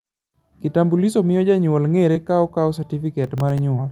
kitambulisho miyo janyuol ngere kokao satifiket mar nyuol